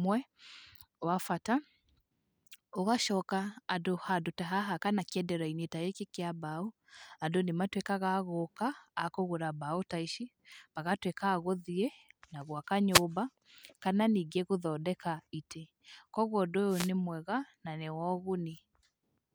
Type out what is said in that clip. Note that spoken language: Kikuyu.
ũmwe wa bata, ũgacoka, andũ handũ ta haha kana kĩenderio-inĩ ta gĩkĩ kĩa mbaũ, andũ nĩmatuĩkaga a gũka a kũgũra mbaũ ta ici, magatuĩka a gũthiĩ na gwaka nyũmba, kana ningĩ gũthondeka itĩ, koguo ũndũ ũyũ nĩ mwega na nĩ wa ũguni.